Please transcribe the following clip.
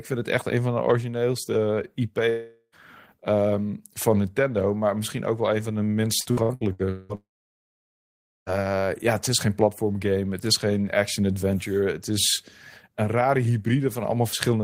Ik vind het echt een van de origineelste IP's Ehm, van Nintendo. Maar misschien ook wel een van de minst toegankelijke. Gewoon ja, het is geen platform game. Het is geen action-adventure. Het is een rare hybride van allemaal verschillende